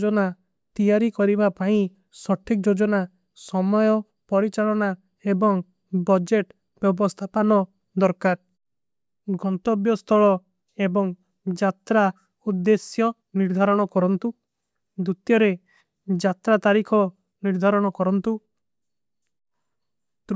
ଜଜଣା ତିଯାରୀ କରୀବା ପାଇଂ ସଠ୍ଥିକ ଜଜଣା। ସମଯୋ ପରିଚାରନା ଏବଂଗ ବଜେଟ ବ୍ଯୋପସ୍ଥା ପାନୋଂ ଦର୍କାର। ଗଂତଵ୍ଯସ୍ତରୋଂ ଏବଂଗ ଜାତ୍ରା ଉଦ୍ଦେଶ୍ଯୋଂ ନିର୍ଧାରଣୋଂ କରନ୍ତୁ ଦୁଫ୍ଯୋରେ। ଜାତ୍ରା ତାରୀକୋ ନିର୍ଧାରଣୋଂ କରନ୍ତୁ